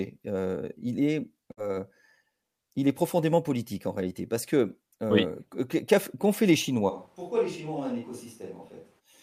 il, est, il est profondément politique en réalité. Parce que qu'ont fait les Chinois Pourquoi les Chinois ont un écosystème en fait